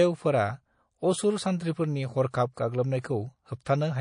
देवफोरा असुर सानथ्रिफोरनि हरखाब गाग्लोबनायखौ होबथानो